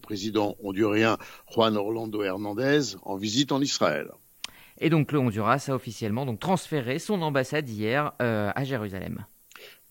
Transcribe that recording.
président hondurien Juan Orlando Hernandez en visite en Israël. Et donc le Honduras a officiellement donc transféré son ambassade hier euh, à Jérusalem.